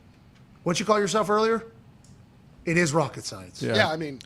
What you call yourself earlier? It is rocket science. Yeah. yeah, I mean,